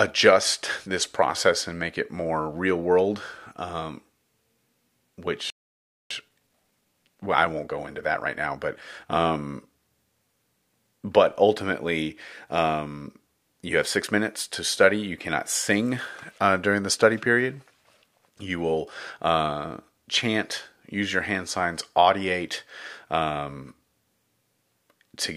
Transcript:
adjust this process and make it more real world um, which well, I won't go into that right now, but um, but ultimately, um, you have six minutes to study. You cannot sing uh, during the study period. You will uh, chant, use your hand signs, audiate um,